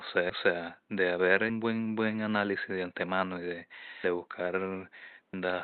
o sea, de haber un buen, buen análisis de antemano y de, de buscar tiendas,